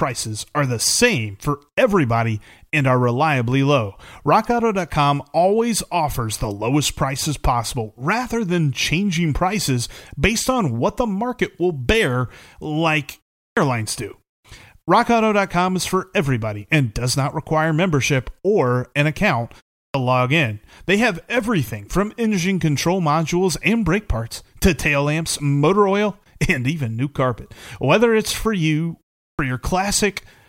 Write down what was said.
prices are the same for everybody and are reliably low. RockAuto.com always offers the lowest prices possible rather than changing prices based on what the market will bear, like airlines do. RockAuto.com is for everybody and does not require membership or an account log in. They have everything from engine control modules and brake parts to tail lamps, motor oil, and even new carpet. Whether it's for you, for your classic